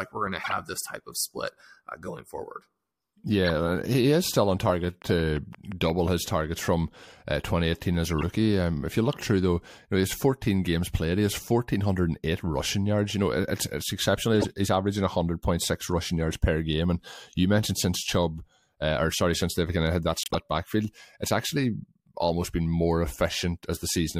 like we're going to have this type of split uh, going forward. Yeah, uh, he is still on target to double his targets from uh, 2018 as a rookie. Um, if you look through though, you know, he has 14 games played. He has 1408 rushing yards. You know, it's, it's exceptional. He's, he's averaging 100.6 rushing yards per game. And you mentioned since Chubb, uh, or sorry, since they've kind of had that split backfield, it's actually almost been more efficient as the season